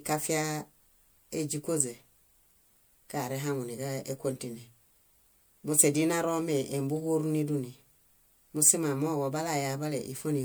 kafia éźikoźe, karehaŋu níġakõtine, muśe dínaromi émbuġoru niduni. Mósimo amooġo balayaḃale ífoniġaġo,